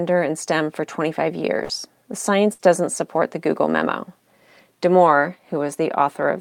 gender and STEM for 25 years. The science doesn't support the Google memo. Damore, who was the author of